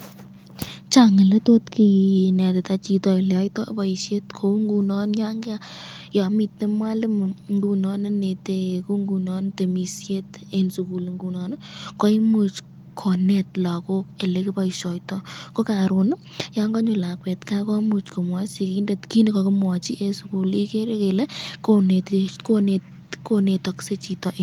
Chang eletot kinetita chito eleyoito boisyeti kou ngunon yon miten mwalimu ingunon nenete temisyet eng sukul ingunon ii koimuch konet logot elekiboishoyto ko karon ii yon kanyor lakwet kaa komuch komwai sigindet ki nekakimwochi eng sukul igere Ile konetakse chito